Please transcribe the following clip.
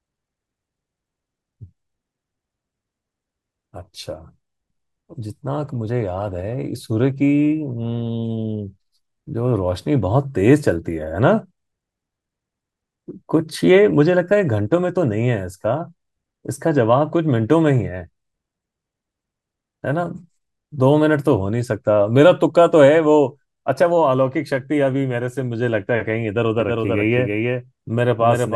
अच्छा जितना कि मुझे याद है सूर्य की जो रोशनी बहुत तेज चलती है है ना कुछ ये मुझे लगता है घंटों में तो नहीं है इसका इसका जवाब कुछ मिनटों में ही है है ना दो मिनट तो हो नहीं सकता मेरा तुक्का तो है वो अच्छा वो अलौकिक शक्ति अभी मेरे से मुझे लगता है कहीं इधर उधर रखी गई है मेरे पास